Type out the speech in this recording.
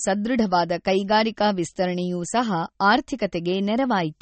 ಸದೃಢವಾದ ಕೈಗಾರಿಕಾ ವಿಸ್ತರಣೆಯೂ ಸಹ ಆರ್ಥಿಕತೆಗೆ ನೆರವಾಯಿತು.